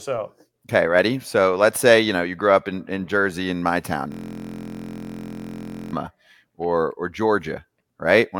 out. Okay, ready? So let's say you know you grew up in, in Jersey in my town, Bama or or Georgia, right? One